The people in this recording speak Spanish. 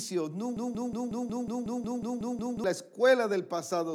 nunca la escuela del pasado